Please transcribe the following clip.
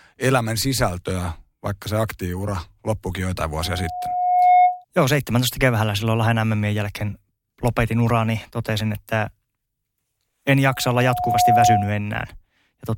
elämän sisältöä, vaikka se aktiivuura loppukin joitain vuosia sitten? Joo, 17 keväällä silloin lähden MMien jälkeen lopetin uraani. Totesin, että en jaksa olla jatkuvasti väsynyt enää. Ja